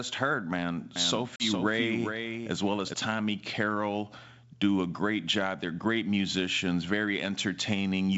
heard, man, Sophie Rae, as well as Tommy Carroll, do a great job. They're great musicians, very entertaining. You